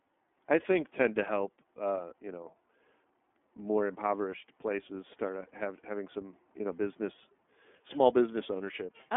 I think, tend to help. Uh, you know, more impoverished places start have, having some you know business small business ownership.